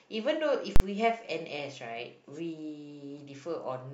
even though if we have N_S right we differ or